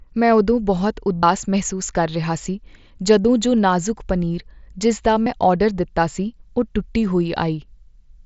ਮੈਂ ਉਦੋਂ ਬਹੁਤ ਉਦਾਸ ਮਹਿਸੂਸ ਕਰ ਰਿਹਾ ਸੀ ਜਦੋਂ ਜੋ ਨਾਜ਼ੁਕ ਪਨੀਰ ਜਿਸ ਦਾ ਮੈਂ ਆਰਡਰ ਦਿੱਤਾ ਸੀ, ਉਹ ਟੁੱਟੀ ਹੋਈ ਆਈ।